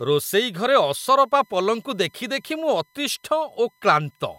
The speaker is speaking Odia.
ରୋଷେଇ ଘରେ ଅସରପା ପଲଙ୍କୁ ଦେଖି ଦେଖି ମୁଁ ଅତିଷ୍ଠ ଓ କ୍ଳାନ୍ତ।